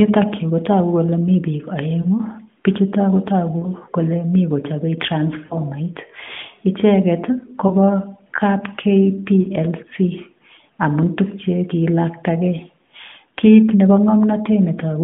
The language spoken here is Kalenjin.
yutok yu kotagu kole mi biik aengu, bichuto ko tagu kole mi kochobei transfomait. Icheget koba kap KPKC amu tugchekilaktagei. Kit nebo ngomnatet netagu